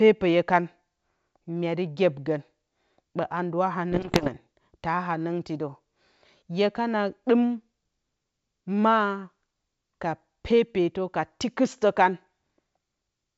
pepeyo kan mya du gyebgən ɓo a nduwa hanɨngtɨng ta hanɨngtə də hye kana dum ma ka pepetə ka tikɨstɨ kan